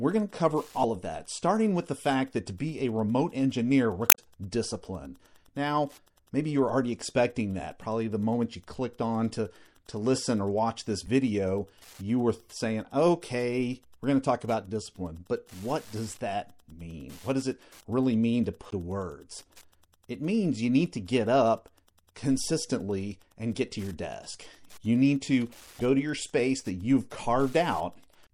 We're going to cover all of that, starting with the fact that to be a remote engineer requires discipline. Now, maybe you were already expecting that. Probably the moment you clicked on to, to listen or watch this video, you were saying, okay, we're going to talk about discipline. But what does that mean? What does it really mean to put words? It means you need to get up consistently and get to your desk. You need to go to your space that you've carved out